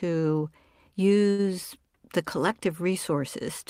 to use the collective resources